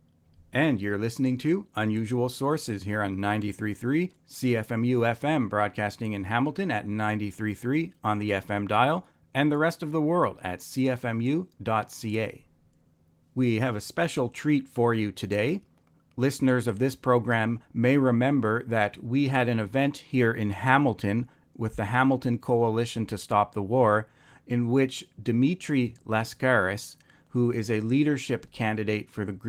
And you're listening to Unusual Sources here on 93.3 CFMU FM, broadcasting in Hamilton at 93.3 on the FM dial, and the rest of the world at cfmu.ca. We have a special treat for you today. Listeners of this program may remember that we had an event here in Hamilton with the Hamilton Coalition to Stop the War, in which Dimitri Lascaris who is a leadership candidate for the